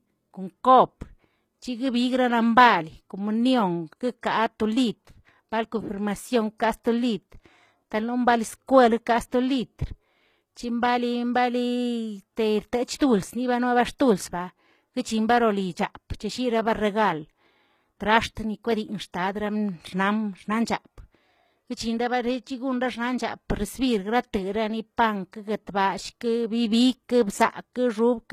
un kop chigribiguinan bal komuniong, kaꞌa to litr par konfirmacion tas tolitr, kalon baliskwel to litr, chimbali bali iterterchduls nobaxtulsba guichinbarolichaꞌa perchishira barragal, traxt nikwedin xtadram xnan- xnanchaꞌa wichinbarradalanchaꞌa perr bir gratanae kongueꞌ guetballꞌ yebibi bigbsakꞌə rubkeꞌ